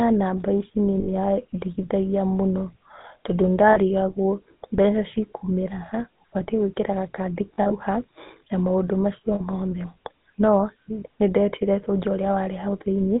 ya namba ici niĩ nĩyandigithagia mũno, tondũ nĩndarigagwo mbeca cikumĩra ha, ũbatiĩ gwĩkĩra ga kandi kau ha, na maũndũ macio mothe. No nĩndetire soldier ũrĩa warĩ hau thĩiniĩ,